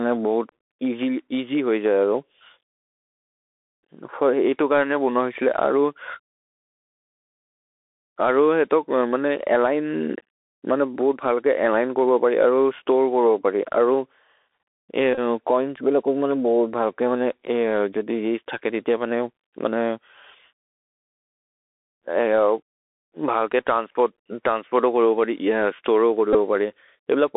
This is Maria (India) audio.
मनय् बहुत् एअस्य् होइ जए अरो, एतो करने बून होइ छिले। अरो, अरो हेतो, मनय् अलिग्न्, मनय् बहुत् भल्के अलिग्न् कोर्ब परि, अरो स्तोरे कोर्ब परि, अरो, चोइन्स् बिल कोन् मनय् बहुत् भल्के। मनय् जति जिस् थके जितिय मनय्, मनय्, भल्के त्रन्स्पोर्त्, त्रन्स्पोर्त् को करिब परि, स्तोरे को करिब परि, ए बिल को